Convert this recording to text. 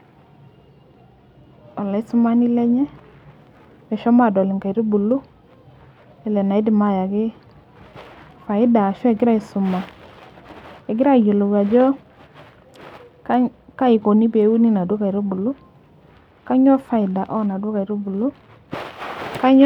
meshomo atadol nkaitubulu eniko pelo ayaki faida enkisuma egira ayiolou ajo kaiko peuni naduo aitubulu kanyio faida okuna aitubulu kanyioe